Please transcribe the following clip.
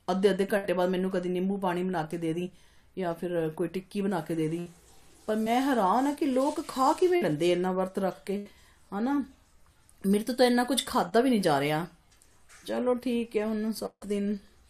ਅੱਧੇ ਅੱਧੇ ਘੰਟੇ ਬਾਅਦ ਮੈਨੂੰ ਕਦੀ ਨਿੰਬੂ ਪਾਣੀ ਬਣਾ ਕੇ ਦੇ ਦੀ ਜਾਂ ਫਿਰ ਕੋਈ ਟਿੱਕੀ ਬਣਾ ਕੇ ਦੇ ਦੀ ਪਰ ਮੈਂ ਹੈਰਾਨ ਆ ਕਿ ਲੋਕ ਖਾ ਕਿਵੇਂ ਲੈਂਦੇ ਇੰਨਾ ਵਰਤ ਰੱਖ ਕੇ ਹਨਾ ਮੇਰੇ ਤੋਂ ਤਾਂ ਇੰਨਾ ਕੁਝ ਖਾਦਾ ਵੀ ਨਹੀਂ ਜਾ ਰਿਹਾ ਚਲੋ ਠੀਕ ਹੈ ਹੁਣ ਦਿਨ